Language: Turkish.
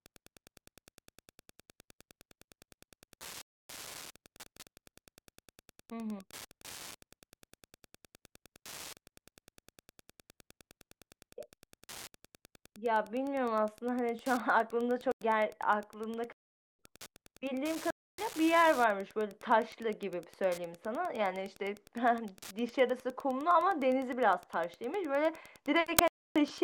Hı hı. Ya bilmiyorum aslında hani şu an aklımda yer aklımda Bildiğim kadarıyla bir yer varmış böyle taşlı gibi bir söyleyeyim sana. Yani işte diş yarısı kumlu ama denizi biraz taşlıymış. Böyle direkt taşı